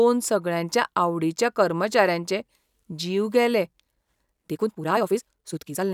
दोन सगळ्यांच्या आवडिच्या कर्मचाऱ्यांचे जीव गेले, देखून पुराय ऑफिस सुतकी जाल्लें.